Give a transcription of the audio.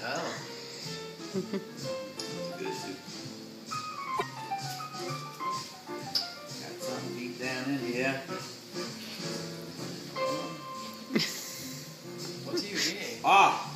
Got something deep down in here. What are you eating? Ah.